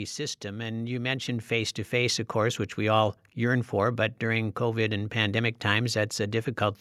system, and you mentioned face to face, of course, which we all yearn for, but during COVID and pandemic times, that's a difficult